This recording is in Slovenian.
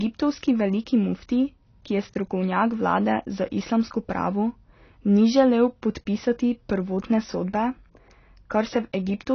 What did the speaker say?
Egiptovski veliki mufti, ki je strokovnjak vlade za islamsko pravo, ni želel podpisati prvotne sodbe, kar se v egiptovski